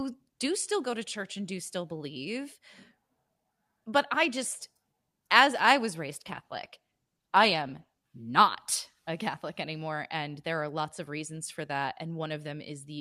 do still go to church and do still believe. But I just, as I was raised Catholic, I am not a Catholic anymore. And there are lots of reasons for that. And one of them is the